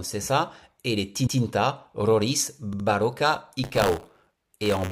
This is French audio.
francesa, et les Tinta, Roris, Barocca, Icao. Et en